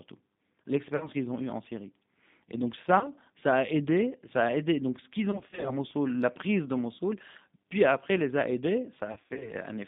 surtout, l'expérience qu'ils ont eue en Syrie. Et donc ça, ça a aidé, ça a aidé. Donc ce qu'ils ont fait à Mossoul, la prise de Mossoul, puis après les a aidés, ça a fait un